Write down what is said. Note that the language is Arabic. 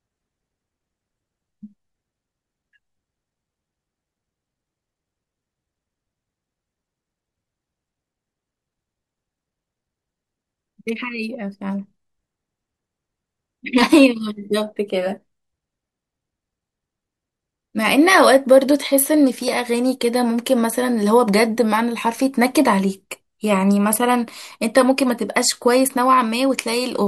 دي حقيقة فعلا ايوه بالظبط كده مع ان اوقات برضو تحس ان في اغاني كده ممكن مثلا اللي هو بجد بمعنى الحرفي تنكد عليك يعني مثلا انت ممكن ما تبقاش كويس نوعا ما وتلاقي